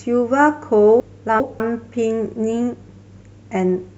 Sylvia Kho Lam Pin Nin and